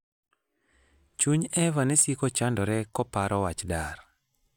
Chuny Eva ne siko chandore koparo wach dar.